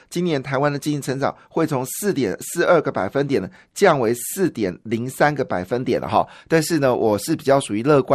今年台湾的经济成长会从四点四二个百分点呢降为四点零三个百分点了哈。但是呢，我是比较属于乐观